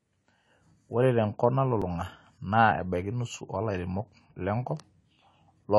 ore te nkop nalulung'a naa, ebaiki nusu oolairemok lenkop